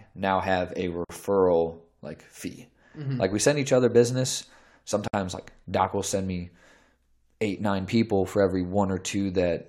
now have a referral like fee. Mm-hmm. Like we send each other business. Sometimes like Doc will send me eight nine people for every one or two that